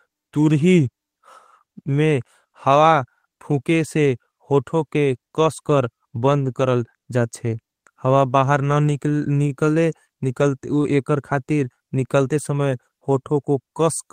तुरही में हावा फुके से होठो के कशकर बंद करल जाच्छे। हावा बाहर ना निकले एकर खातिर निकलते समय होठो। को कशकर